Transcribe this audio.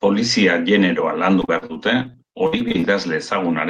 Polizia generoa landu behar dute, Olivia idazle ezagunaren